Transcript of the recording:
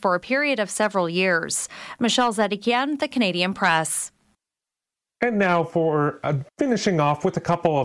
for a period of several years. Michelle Zedikia and the Canadian press. And now for uh, finishing off with a couple